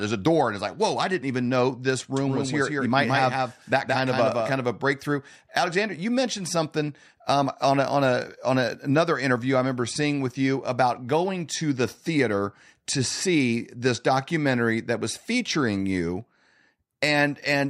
there's a door, and it's like, whoa, I didn't even know this room was here. You might have that kind of a kind of a breakthrough. Alexander, you mentioned something um, on a, on a on a, another interview I remember seeing with you about going to the theater to see this documentary that was featuring you and and